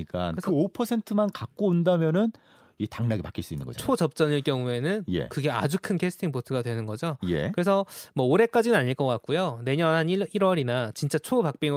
있으니까 그 5%만 갖고 온다면은 이 당락이 바뀔 수 있는 거죠. 초접전일 경우에는 예. 그게 아주 큰 캐스팅 보트가 되는 거죠. 예. 그래서 뭐 올해까지는 아닐 것 같고요. 내년 한 1, 월이나 진짜 초박빙으로